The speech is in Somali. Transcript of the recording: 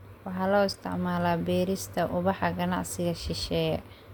Waxaa loo isticmaalaa beerista ubaxa ganacsiga shisheeye.